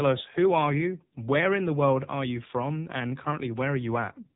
us who are you, where in the world are you from, and currently where are you at?